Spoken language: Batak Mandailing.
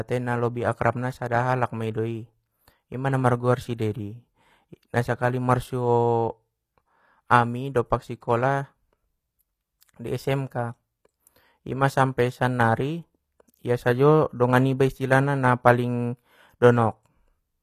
tai na lebih akrabna sada alak mai do i, ima na marguar si dedi, nasakali marsuo ami dompak sikola di smk, ima sampe sannari a sajo dongan niba istilahna na paling donok,